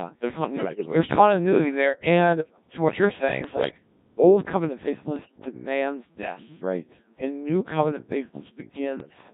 Yeah, there's continuity as well. There's continuity yeah. there. And to what you're saying is like old covenant faithfulness demands death. Right. And new covenant faithfulness begins